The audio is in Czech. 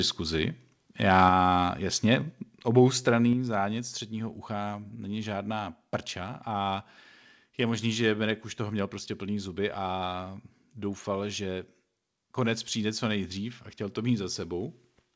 diskuzi. Já, jasně, oboustranný zánět středního ucha není žádná prča a je možný, že Mirek už toho měl prostě plný zuby a doufal, že konec přijde co nejdřív a chtěl to mít za sebou.